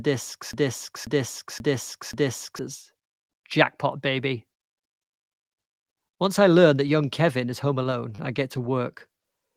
calculators. Jackpot, baby. Once I learn that young Kevin is home alone, I get to work.